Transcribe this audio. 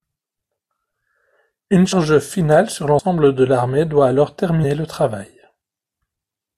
Une charge finale sur l'ensemble de l'armée doit alors terminer le travail.